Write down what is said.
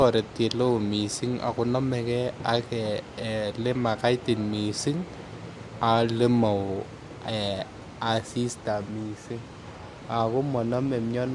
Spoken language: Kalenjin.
kotoreti en oleo mising ak konomeke ak olemo kaitit mising ak Ole maoo asista mising ago monome